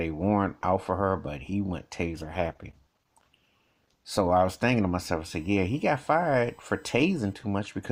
a warrant out for her, but he went taser happy. So I was thinking to myself, I said, yeah, he got fired for tasing too much because